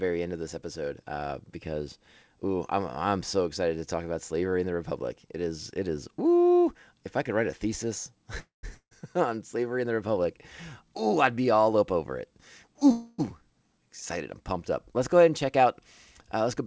very end of this episode uh, because ooh I'm I'm so excited to talk about slavery in the Republic. It is it is ooh if I could write a thesis on slavery in the Republic, ooh I'd be all up over it. Ooh excited I'm pumped up. Let's go ahead and check out. Uh, let's go